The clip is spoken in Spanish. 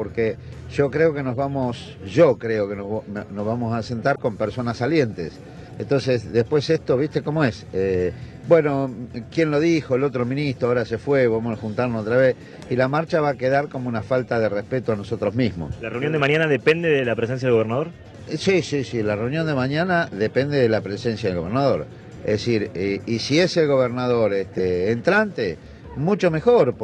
porque yo creo que nos vamos, yo creo que nos vamos a sentar con personas salientes entonces, después esto, ¿viste cómo es? Eh, bueno, ¿quién lo dijo? El otro ministro ahora se fue, vamos a juntarnos otra vez. Y la marcha va a quedar como una falta de respeto a nosotros mismos. ¿La reunión de mañana depende de la presencia del gobernador? Eh, sí, sí, sí, la reunión de mañana depende de la presencia del gobernador. Es decir, eh, y si es el gobernador este, entrante, mucho mejor,